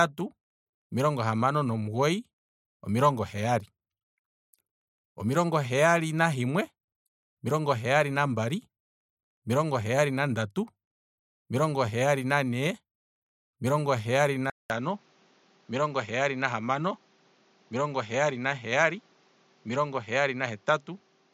omilongo hamano nomugoyi, omilongo heyali, omilongo heyali nahimwe, omilongo heyali nambali, omilongo heyali nandatu, omilongo heyali nane, omilongo heyali nantano, omilongo heyali nahamano, omilongo heyali naheyali, omilongo heyali nahetatu,